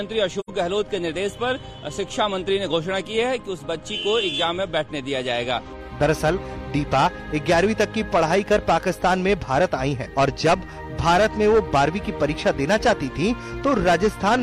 अशोक गहलोत के निर्देश पर शिक्षा मंत्री ने घोषणा की है कि उस बच्ची को एग्जाम में बैठने दिया जाएगा दरअसल दीपा ग्यारहवीं तक की पढ़ाई कर पाकिस्तान में भारत आई है और जब भारत में वो बारहवीं की परीक्षा देना चाहती थी तो राजस्थान